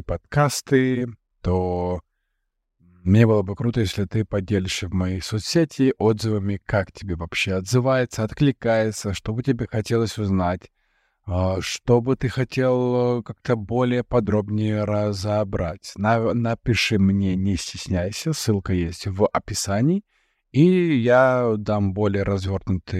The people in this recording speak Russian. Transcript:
подкасты, то мне было бы круто, если ты поделишься в моей соцсети отзывами, как тебе вообще отзывается, откликается, что бы тебе хотелось узнать, а, что бы ты хотел э, как-то более подробнее разобрать. Напиши мне, не стесняйся, ссылка есть в описании, и я дам более развернутый